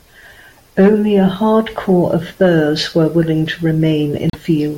Only a hard core of Boers were willing to remain in field.